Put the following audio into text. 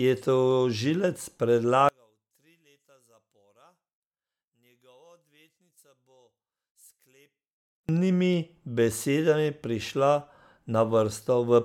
je tožilec predlagal tri leta zapora, njegova odvetnica bo s sklepnimi besedami prišla na vrsto v